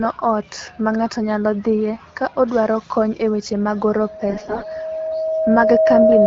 ot ma ng'ato nyalo dhie ka odwaro kony e weche mag oro pesa mag kambi